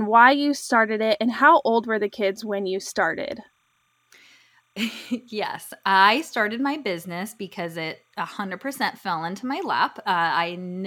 why you started it, and how old were the kids when you started? yes, I started my business because it 100% fell into my lap. Uh, I